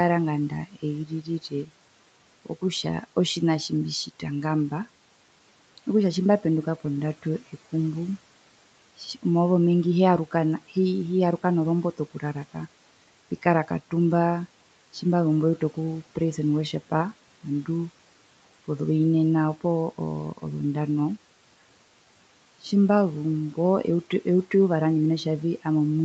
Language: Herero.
ngandaa eirire okutja otjina tjimbitjita ngamba okutja tjimbapenduka pondatu ekumbu omauva omengi hiyaruka nazo hiyaruka nozombotu okuarara kaako mbikara katumba tjimbazumbo eutu oku prace and worhipa nganduu pozo ine nao poo pozondano tjimbazumbo eutu eyuva randje mena rokutja ami